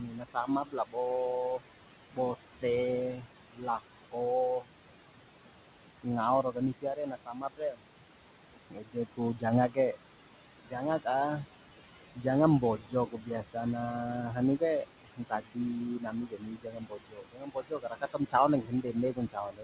na samap labo bote lako ngao rau kani sia re na samap re ede ku janga ke janga ka janga mbojo ku biasa na hanu ke ntadi nami keni janga mbojo janga mbojo raka tahom ncaon de nggahim ndende ku ncao re